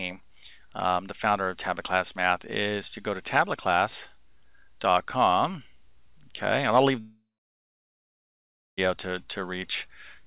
um, the founder of Tablet Class Math is to go to tabletclass.com Okay, and I'll leave video to, to reach